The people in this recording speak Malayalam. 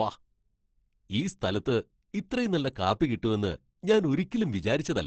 വാ ! ഈ സ്ഥലത്ത് ഇത്രയും നല്ല കാപ്പി കിട്ടുമെന്ന് ഞാൻ ഒരിക്കലും വിചാരിച്ചതല്ല